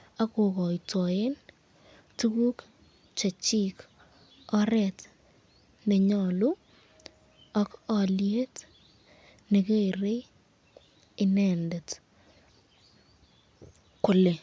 akokoytoen tukuk Chechik oret nenyalu ak alyet negeren inendet kole